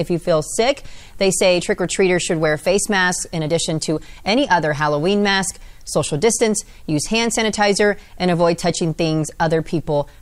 if you feel sick. They say trick or treaters should wear face masks in addition to any other Halloween mask social distance, use hand sanitizer, and avoid touching things other people